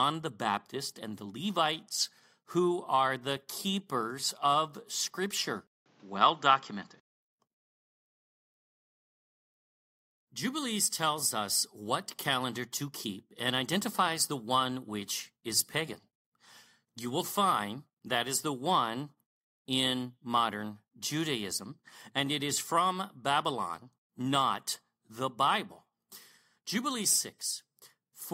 the Baptist and the Levites, who are the keepers of scripture, well documented. Jubilees tells us what calendar to keep and identifies the one which is pagan. You will find that is the one in modern Judaism, and it is from Babylon, not the Bible. Jubilee 6 For